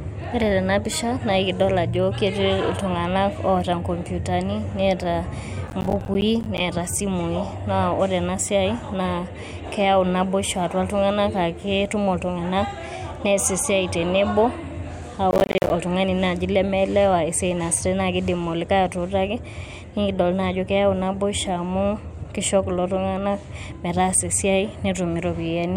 Ore tena pisha naa kidol ajo ketii iltung'anak oota inkoputani, neeta imbukuui neeta isimui ore ena siaai naa keyau naboishu atua iltung'anak aaketuma iltung'anak nees esiai tenebo paa ore oltun g'ani naaji lemieelewa esiaai naasitai naa kiidi olikae atuutaki, nikidol naa ajo keyau naboishu amu kisho kulo tung'anak metaasa esiai netum iropiyiani